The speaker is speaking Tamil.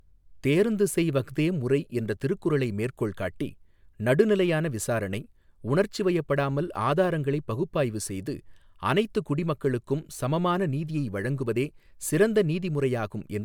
தேர்ந்துசெய் வஃதே முறை என்ற திருக்குறளை மேற்கோள் காட்டி, நடுநிலையான விசாரணை, உணர்ச்சி வயப்படாமல் ஆதாரங்களை பகுப்பாய்வு செய்து, அனைத்து குடிமக்களுக்கும் சமமான நீதியை வழங்குவதே சிறந்த நீதி முறையாகும்